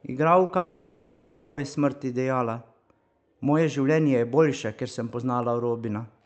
Igralka smrti dejala: "Moje življenje je boljše, ker sem poznala Robina.